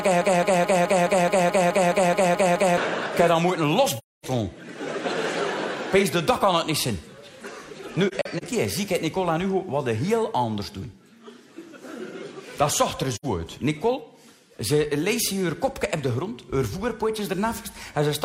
ik Kijk dan moeten losbietelen. Pees de dak aan het niet zijn. Nu, heb een keer zie ik het Nicola en Hugo wat heel anders doen. Dat zag er zo uit. Nicole, ze leesde haar kopje op de grond, haar voerpootjes ernaast en ze stak